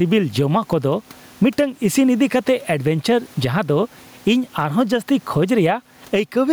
ᱥᱤᱵᱤᱞ ᱡᱚᱢᱟᱜ ᱠᱚᱫᱚ ᱢᱤᱫᱴᱟᱝ ᱤᱥᱤᱱ ᱤᱫᱤᱠᱟᱛᱮ ᱮᱹᱰᱵᱷᱮᱧᱪᱟᱨ ᱡᱟᱦᱟᱸᱫᱚ ᱤᱧ ᱟᱨᱦᱚᱸ ᱡᱟᱹᱥᱛᱤ ᱠᱷᱚᱡ ᱨᱮᱭᱟᱜ ᱟᱹᱭᱠᱟᱹᱣᱮ